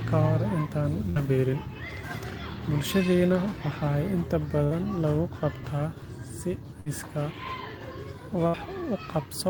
ka hor intaan la beeriin. Bulshadeenna waxaa inta badan lagu qabtaa si iskaa wax u qabso